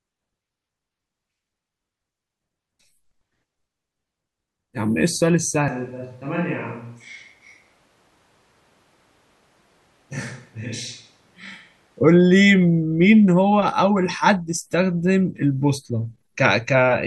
يا عم ايه السؤال السهل ده تمانية يا عم ماشي قول لي مين هو أول حد استخدم البوصلة ك... ك...